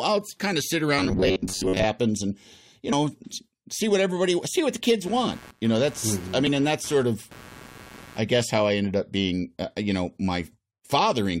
I'll kind of sit around and wait and see what happens, and you know, see what everybody, see what the kids want. You know, that's mm-hmm. I mean, and that's sort of, I guess, how I ended up being, uh, uh you know, my fathering